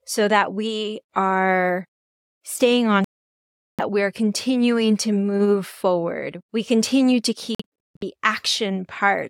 so that we are staying on that we're continuing to move forward. We continue to keep the action part